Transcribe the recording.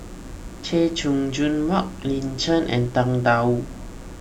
Chay Jung Jun Mark Lin Chen and Tang Da Wu